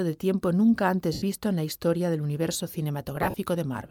de tiempo nunca antes visto en la historia del universo cinematográfico de Marvel.